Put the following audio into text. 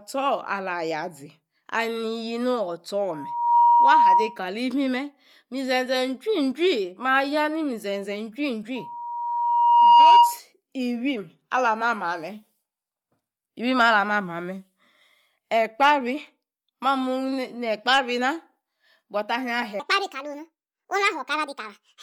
ala ya zi, aleni yii nor otchor me wa hadei kali imime. Inzenze juin jui, ma ya nin zenze juin jui both iwim ala ma ma me, iwim alami, ana me ekpari, ma ming ne ekpari na. But akingia he ekpari ka lonu aha no nu me anuya.